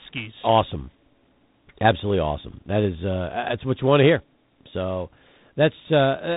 Huskies. Awesome, absolutely awesome. That is uh, that's what you want to hear. So that's uh,